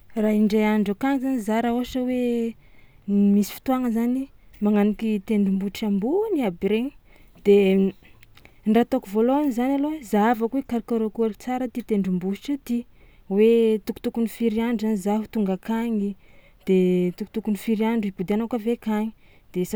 Raha indray andro akagny zany za raha ohatra hoe m- misy fotoagna zany magnaniky tendrombohitry ambony aby regny de ny raha ataoko voalohany zany aloha ai zahavako hoe karakarakôry tsara ty tendrombohitry ty hoe tokotokony firy andro zany zaho tonga akagny de tokotokony firy andro ipodiagnako avy akagny de